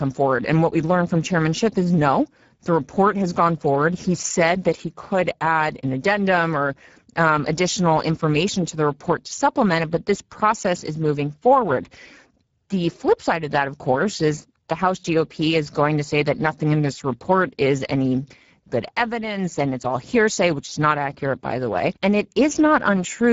come forward. And what we learned from Chairman Schiff is no, the report has gone forward. He said that he could add an addendum or um, additional information to the report to supplement it, but this process is moving forward. The flip side of that, of course, is the House GOP is going to say that nothing in this report is any good evidence and it's all hearsay, which is not accurate, by the way. And it is not untrue